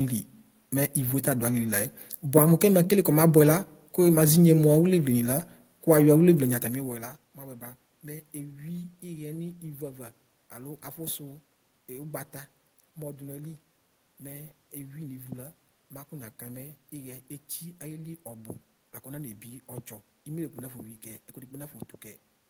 li, mɛ ivue tadu ali laǝ. Buanu kemekele kɔmabue la, kuemazinye mawulevleni la, kuwvayɔ awilevleni atamiwuɛla, mabuɛba mɛ eyui iɣɛ ni ivuava alo aƒusu e ugbata mɔdu naili mɛ eyui nivu la makɔna ka mɛ iɣɛ etsi aili ɔbɔ lakɔnanebi ɔtsɔ imeleku nafoyui kɛ, ɛkuɛdi kpe nafotu kɛ,